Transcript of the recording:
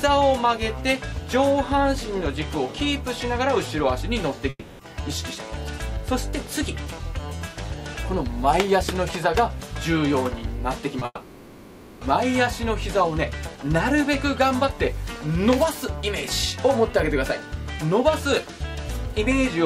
を曲げて上半身の軸をキープしながら後ろ足に乗ってい意識してくださいそして次この前足の膝が重要になってきま前足の膝をねなるべく頑張って伸ばすイメージを持ってあげてください伸ばすイメージ